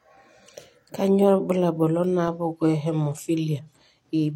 Kainyio irbulabul onaapuku eHemophilia eB?